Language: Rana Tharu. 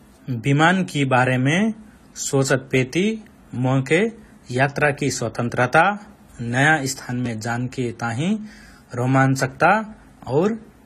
विमानकि बारेमे सोचतपेति मोके यात्राकि स्वतन्त्रता, नया स्थानमे जानके ताहिँ रोमञ्चकता और